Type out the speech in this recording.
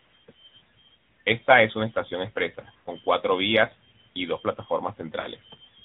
Esta es una estación expresa, con cuatro vías y dos plataformas centrales.